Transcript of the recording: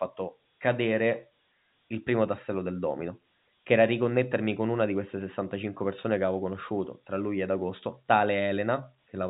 fatto cadere il primo tassello del domino, che era riconnettermi con una di queste 65 persone che avevo conosciuto tra luglio ed agosto, tale Elena, che